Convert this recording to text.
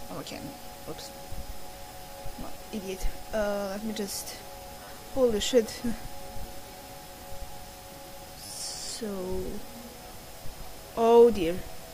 oh I can oops idiot uh let me just holy shit so oh dear